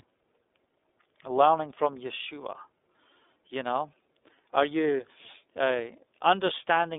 learning from Yeshua? You know, are you uh, understanding